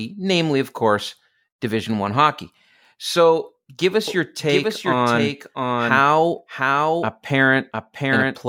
namely, of course, Division One hockey. So, give us your take on how a parent and a